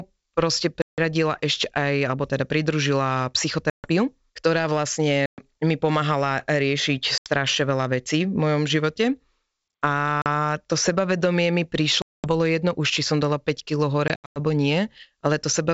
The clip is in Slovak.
proste priradila ešte aj, alebo teda pridružila psychoterapiu, ktorá vlastne mi pomáhala riešiť strašne veľa vecí v mojom živote a to sebavedomie mi prišlo bolo jedno už, či som dala 5 kg hore alebo nie, ale to